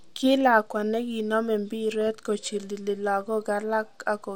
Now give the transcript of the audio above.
Kii Lakwa negi nome mbiiret kochilili lagook alak ak